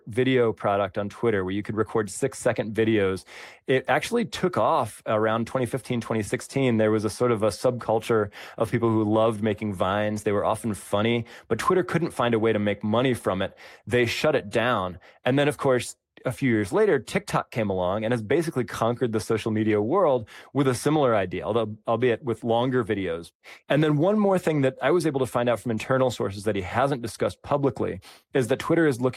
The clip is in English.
video product on Twitter where you could record six second videos. It actually took off around 2015, 2016. There was a sort of a subculture of people who loved making vines. They were often funny, but Twitter couldn't find a way to make money from it. They shut it down. And then, of course, a few years later, TikTok came along and has basically conquered the social media world with a similar idea, although albeit with longer videos. And then one more thing that I was able to find out from internal sources that he hasn't discussed publicly is that Twitter is looking